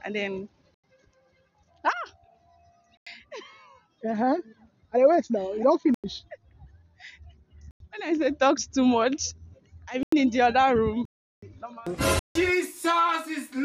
and then ah. uh huh. And then wait now, you don't finish. when I say talks too much, I mean in the other room and Jesus is